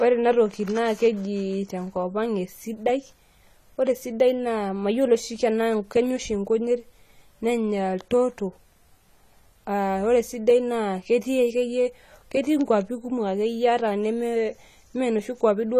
Ore enatoki na keji tenkop ang esidai, ore sidai naa mayiolo oshi ana kenya oshi nkujit? nenya ldoto aa ore esidai naa ketii akeyie ketii nkwapi kumok akeyie ata neme menoshi kuapo duo